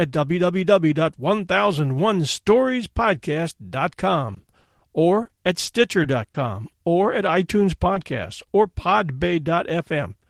at www.1001storiespodcast.com or at Stitcher.com or at iTunes Podcasts or Podbay.fm.